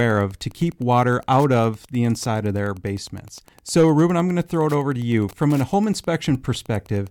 aware of to keep water out of the inside of their basements. So, Reuben, I'm going to throw it over to you. From a home inspection perspective,